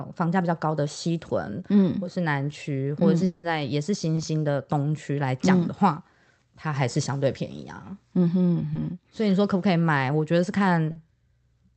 房价比较高的西屯，嗯，或是南区，或者是在也是新兴的东区来讲的话，它还是相对便宜啊。嗯哼哼，所以你说可不可以买？我觉得是看